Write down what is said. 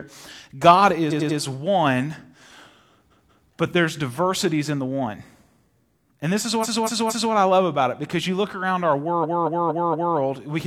God is one, but there's diversities in the one. And this is what I love about it because you look around our world, we can